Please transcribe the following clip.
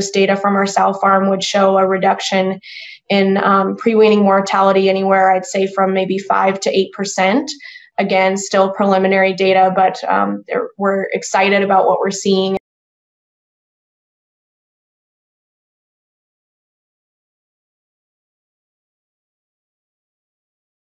just data from our sow farm would show a reduction in um, pre-weaning mortality anywhere i'd say from maybe 5 to 8 percent again still preliminary data but um, we're excited about what we're seeing